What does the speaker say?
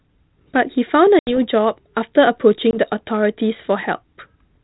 but he found a job after approaching the authorities for help